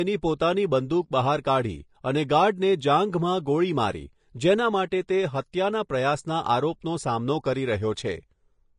તેની પોતાની બંદૂક બહાર કાઢી અને ગાર્ડને જાંઘમાં ગોળી મારી, જેના માટે તે હત્યાના પ્રયાસના આરોપનો સામનો કરી રહ્યો છે.